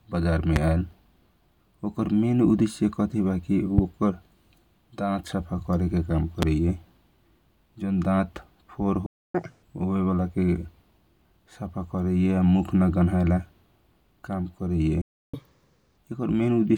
करइए ओकर मेन उदेशय दात साफा करइए दात नगानाए